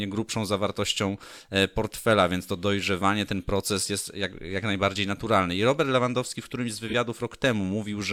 grubszą zawartością e, portfela, więc to dojrzewanie, ten proces jest jak, jak najbardziej naturalny. I Robert Lewandowski w którymś z wywiadów rok temu mówił,